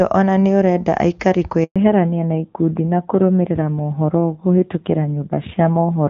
ona nĩurenda aikari kwĩyeherania na ikundi na kũrũmĩrĩra mohoro kũhĩtũkĩra nyũmba cia mohoro